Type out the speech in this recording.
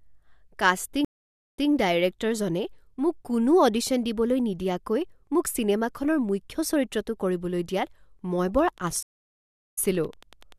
Casting ডাইৰেক্টৰজনে মোক কোনো অডিশ্যন দিবলৈ নিদিয়াকৈ মোক চিনেমাখনৰ মুখ্য চৰিত্ৰটো কৰিবলৈ দিয়াত মই বৰ আচৰিত হৈছিলোঁ।